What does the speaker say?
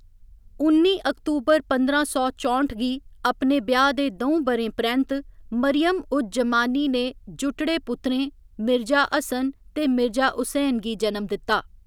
उन्नी अक्बतूर पंधरां सौ चौंठ गी, अपने ब्याह्‌‌ दे द'ऊं ब'रें परैंत्त, मरियम उज जमानी ने जुटड़े पुत्तरें, मिर्जा हसन ते मिर्जा हुसैन गी जन्म दित्ता।